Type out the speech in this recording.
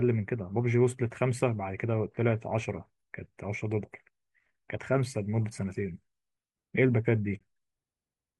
أقل من كده بابجي وصلت خمسة بعد كده طلعت عشرة كانت عشرة دولار كانت خمسة لمدة سنتين إيه الباكات دي؟